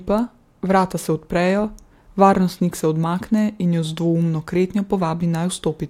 vrata se odprejo, varnostnik se odmakne in ju z dvoumno kretnjo povabi, naj vstopita.